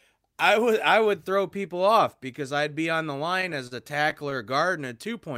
I would I would throw people off because I'd be on the line as a tackler guard in a two point